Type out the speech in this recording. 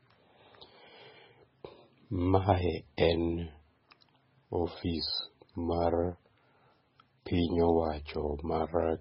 Mae en office mar piny owach mar